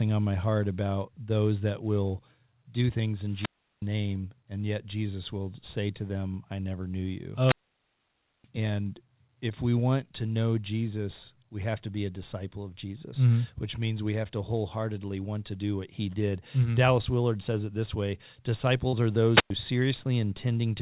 on my heart about those that will do things in name, and yet Jesus will say to them, "I never knew you." and if we want to know Jesus we have to be a disciple of Jesus, mm-hmm. which means we have to wholeheartedly want to do what he did. Mm-hmm. Dallas Willard says it this way Disciples are those who seriously intending to